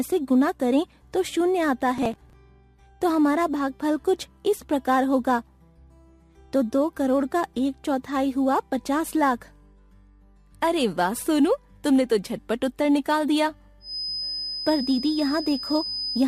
से गुना करें तो शून्य आता है तो हमारा भागफल कुछ इस प्रकार होगा तो दो करोड़ का एक चौथाई हुआ पचास लाख अरे वाह सोनू तुमने तो झटपट उत्तर निकाल दिया पर दीदी यहाँ देखो